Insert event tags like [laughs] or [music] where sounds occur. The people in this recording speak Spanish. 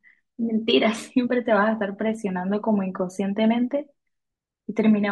Mentira, [laughs] siempre te vas a estar presionando como inconscientemente y termina